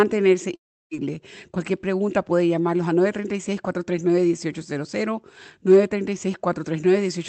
mantenerse servirle. Cualquier pregunta puede llamarlos a 936-439-1800, 936-439-1800